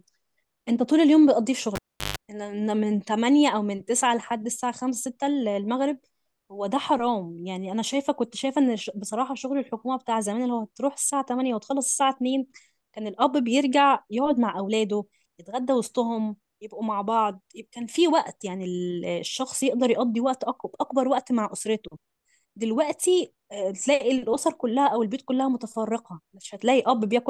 انت طول اليوم بتقضيه في شغلك ان إن من 8 او من 9 لحد الساعة 5 6 المغرب هو ده حرام يعني انا شايفة كنت شايفة ان ش- بصراحة شغل الحكومة بتاع زمان اللي هو تروح الساعة 8 وتخلص الساعة 2 كان الاب بيرجع يقعد مع اولاده يتغدى وسطهم يبقوا مع بعض يبقى كان في وقت يعني ال- الشخص يقدر يقضي وقت أك- اكبر وقت مع اسرته دلوقتي آه، تلاقي الأسر كلها أو البيوت كلها متفرقة مش هتلاقي أب بياكل